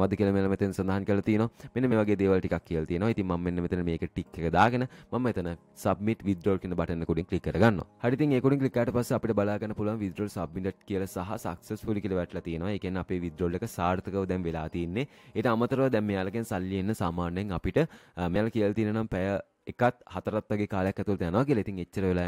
එනවද කියල මෙල මෙතන සඳහන් කලතින මෙන්න මේ වගේ දේවල්ටික් කියල්තින ඉති ම මෙන්න මෙතන මේක ටික් එක දාගෙන ම මෙතන සබමිට විදරල් කියන බටනකුඩින් කලික් කරගන්න හරිති ඒකුඩින් කලිකට පස අපට බලාගන්න පුළුවන් විදරල් සබ්මිට කියල සහ සක්සස් පුලි කියල වැටල තියෙනවා එකෙන් අපේ විදරල්ලක සාර්ථකව දැන් වෙලා තින්නේ එට අමතරව දැම් මෙයාලකෙන් සල්ලියන්න සාමාන්‍යයෙන් අපිට මෙල් කියල් තිනනම් පැය එකත් හතරත් වගේ කාලයක් ඇතුළට යනවා කියලා ඉතින් එච්චර වෙලා